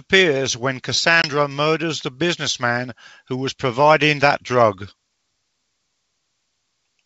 disappears when Cassandra murders the businessman who was providing that drug.